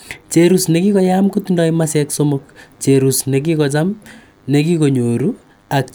cherus negigoyam kotindoi masek somok, cherus negigojam, negoginyoru ak